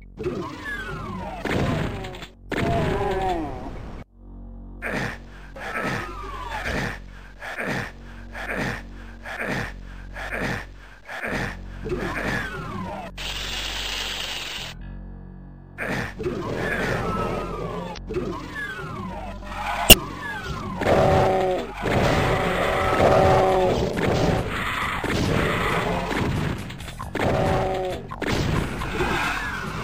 Boom.